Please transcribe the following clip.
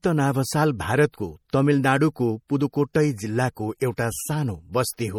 सित्तनावसाल भारतको तमिलनाडूको पुदुक्कोट्टई जिल्लाको एउटा सानो बस्ती